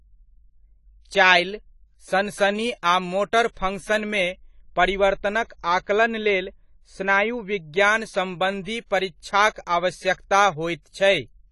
चालि, सनसनी आ मोटर फ़ंक्शन मे परिवर्तनक आकलन लेल स्नायु विज्ञान सम्बन्धी परीक्षाक आवश्यकता होइत छै।